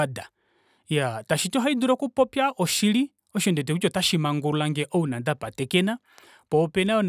Iyaa tashiti ohaidulu okupopya oshili osho ndiwete kutya ota shimangululange ouna ndapatekena, poo opena yoo